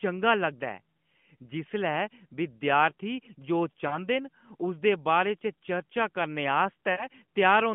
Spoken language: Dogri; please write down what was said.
चंगा लगदा ऐ जिसलै विद्यार्थी जो चांह्‌दे न उसदे बारे च चर्चा करने आस्तै त्यार